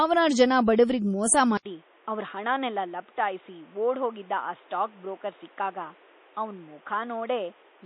ಸಾವ್ರಾರ್ ‌ಜನ ಬಡವ್ರಿಗ್ ಮೋಸ ಮಾಡಿ ಅವ್ರ್ ಹಣನೆಲ್ಲ ಲಪಟಾಯ್ಸಿ ಓಡ್ಹೋಗಿದ್ದ ಆ ಸ್ಟಾಕ್ ಬ್ರೋಕರ್ ಸಿಕ್ಕಾಗ ಅವ್ನ್‌ ಮುಖ ನೋಡೇ